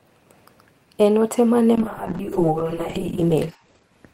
En ote mane Abdi oorona e imel.